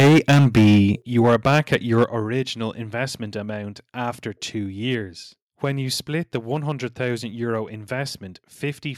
A and B, you are back at your original investment amount after two years. When you split the 100,000 euro investment 50